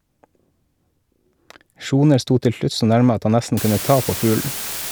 Sjoner sto til slutt så nærme at han nesten kunne ta på fuglen.